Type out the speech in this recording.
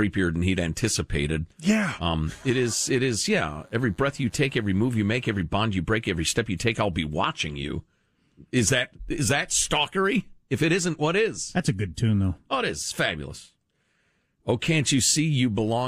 creepier than he'd anticipated. Yeah. Um, it is, it is, yeah. Every breath you take, every move you make, every bond you break, every step you take, I'll be watching you. Is that, is that stalkery? If it isn't, what is? That's a good tune though. Oh, it is. fabulous. Oh, can't you see you belong